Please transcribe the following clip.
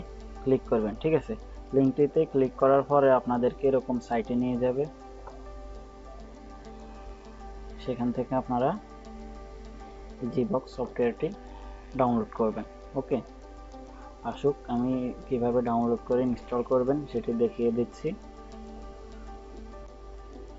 click করবেন ঠিক আছে লিঙ্কটিতে ক্লিক করার পরে আপনাদেরকে এরকম সাইটে নিয়ে যাবে সেখান থেকে আপনারা জিবক্স সফটওয়্যারটি ডাউনলোড করবেন ওকে আসুক আমি কিভাবে ডাউনলোড করে ইনস্টল করবেন সেটি দেখিয়ে দিচ্ছি